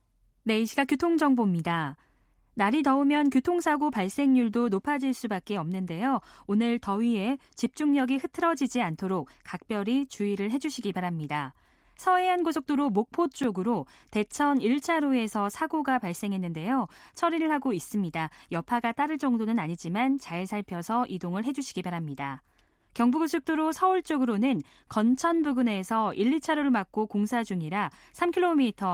네, 이 시각 교통정보입니다. 날이 더우면 교통사고 발생률도 높아질 수밖에 없는데요. 오늘 더위에 집중력이 흐트러지지 않도록 각별히 주의를 해주시기 바랍니다. 서해안 고속도로 목포 쪽으로 대천 1차로에서 사고가 발생했는데요. 처리를 하고 있습니다. 여파가 따를 정도는 아니지만 잘 살펴서 이동을 해주시기 바랍니다. 경부고속도로 서울 쪽으로는 건천 부근에서 1, 2차로를 막고 공사 중이라 3km